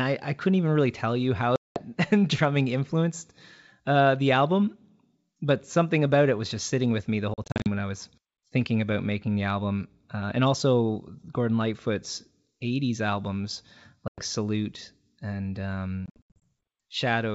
I, I couldn't even really tell you how that drumming influenced uh, the album but something about it was just sitting with me the whole time when I was thinking about making the album. Uh, and also Gordon Lightfoot's 80s albums Salute and um, Shadows,